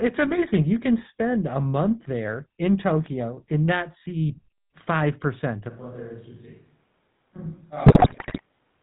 it's amazing. You can spend a month there in Tokyo and not see 5% of what there is to see. Uh,